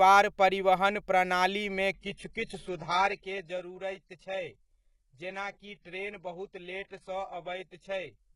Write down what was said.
परिवहन प्रणाली मे किछु किछु सुधार के जरूरति छै जेनाकि ट्रेन बहुत लेट सऽ अबैत छै।